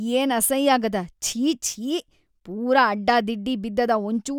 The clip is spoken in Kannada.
ಏನ್ ಅಸೈಯಾಗ್ಯಾದ ಛೀ, ಛೀ, ಪೂರಾ ಅಡ್ಡಾದಿಡ್ಡಿ ಬಿದ್ದದ ಒಂಚೂರೂ